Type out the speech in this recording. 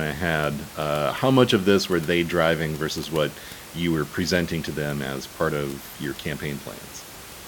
I had. Uh, how much of this were they driving versus what you were presenting to them as part of your campaign plans?